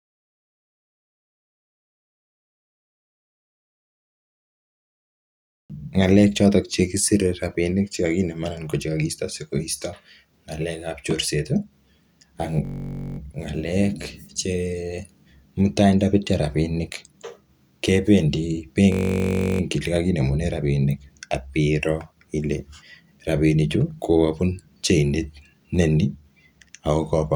ngalrk choton chekisire rapinik chekakinen anan ko chekakisto ,sikoisyo ngalekab chorset anan ngalekab che mutai ndobetyo rapinik kebendi benki yekakinemunen rapinik ak biroo ,Ile rapinichu kokabun cheinit nenin ,ako kaba